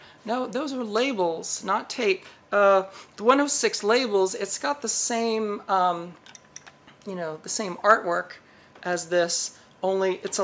No, those are labels, not tape. Uh, the 106 labels, it's got the same, um, you know, the same artwork as this, only it's a